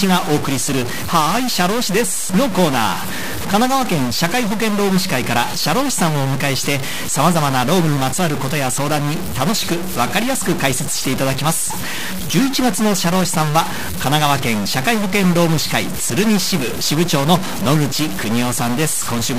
がお送りするはーい、社労士ですのコーナー。神奈川県社会保険労務士会から社労士さんをお迎えして様々な労務にまつわることや相談に楽しくわかりやすく解説していただきます。11月の社労士さんは神奈川県社会保険労務士会鶴見支部支部長の野口邦夫さんです今週も